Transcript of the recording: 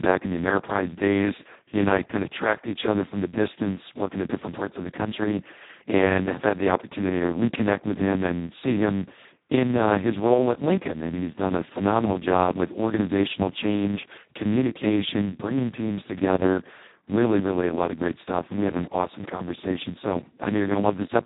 back in the Ameriprise days. He and I kind of tracked each other from a distance, working at different parts of the country, and have had the opportunity to reconnect with him and see him in uh, his role at Lincoln. And he's done a phenomenal job with organizational change, communication, bringing teams together. Really, really a lot of great stuff. And we had an awesome conversation. So, I know you're going to love this